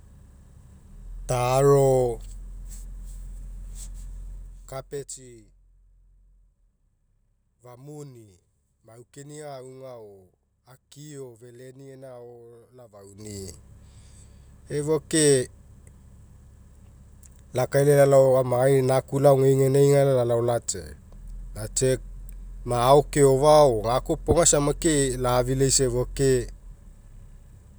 Taro kapetsi famuni mau keni gagauga o akio feleni gaina agao lafauni'i. Efua ke lakailai lalao amagai laku laogei aga lalao la check, la cheek ma'a ao keofa o gakoa lopoga koa aisama ke lafilaisa efua ke